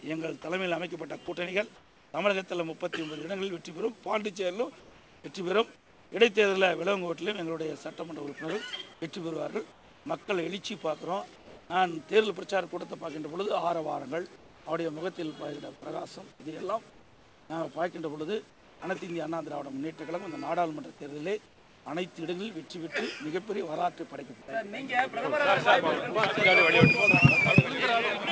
எங்கள் தலைமையில் அமைக்கப்பட்ட கூட்டணிகள் தமிழகத்தில் முப்பத்தி ஒன்பது இடங்களில் வெற்றி பெறும் பாண்டிச்சேரியிலும் வெற்றி பெறும் இடைத்தேர்தலில் விலங்கு எங்களுடைய சட்டமன்ற உறுப்பினர்கள் வெற்றி பெறுவார்கள் மக்கள் எழுச்சி பார்க்குறோம் நான் தேர்தல் பிரச்சார கூட்டத்தை பார்க்கின்ற பொழுது ஆரவாரங்கள் அவருடைய முகத்தில் பாய்கிற பிரகாசம் இதையெல்லாம் நான் பார்க்கின்ற பொழுது அனைத்து இந்திய அண்ணா திராவிட முன்னேற்ற கழகம் இந்த நாடாளுமன்ற தேர்தலிலே அனைத்து இடங்களில் வெற்றி பெற்று மிகப்பெரிய வரலாற்றை படைக்கப்படும்